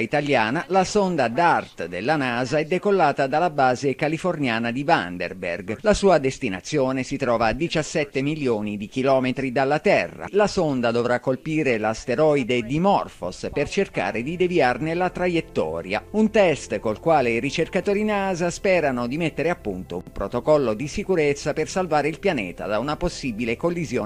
italiana, la sonda DART della NASA è decollata dalla base californiana di Vandenberg. La sua destinazione si trova a 17 milioni di chilometri dalla Terra. La sonda dovrà colpire l'asteroide Dimorphos per cercare di deviarne la traiettoria. Un test col quale i ricercatori NASA sperano di mettere a punto un protocollo di sicurezza sicurezza per salvare il pianeta da una possibile collisione